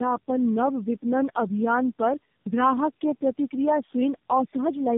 अपन नव विपणन अभियानपर ग्राहककेँ प्रतिक्रिया सुनि असहज लागि